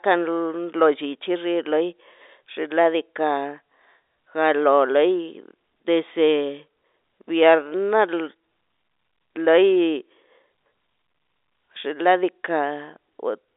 xox lo richi loi per ladika galo lei dese pernia loi xin ladika